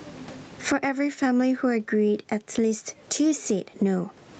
for every family who agreed at least two said no